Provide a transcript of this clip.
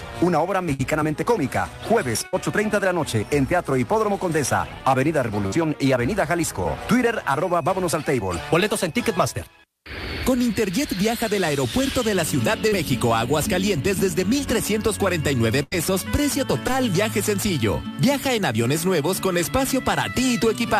una obra mexicanamente cómica. Jueves, 8.30 de la noche en Teatro Hipódromo Condesa, Avenida Revolución y Avenida Jalisco. Twitter, arroba vámonos al table. Boletos en Ticketmaster. Con Interjet viaja del aeropuerto de la Ciudad de México a Aguascalientes desde 1,349 pesos, precio total, viaje sencillo. Viaja en aviones nuevos con espacio para ti y tu equipaje.